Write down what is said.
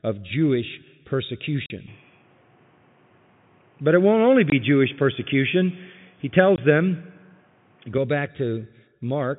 of Jewish persecution. But it won't only be Jewish persecution. He tells them, go back to Mark,